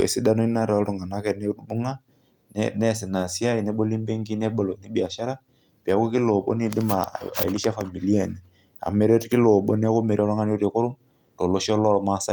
kurum, amu eret kila obo neeku